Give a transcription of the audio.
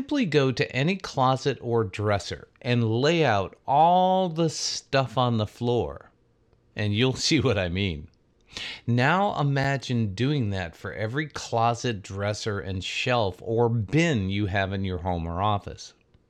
go to any closet or dresser and lay out all the stuff on the floor, and you'll see what I mean. Now imagine doing that for every closet, dresser, and shelf or bin you have in your home or office.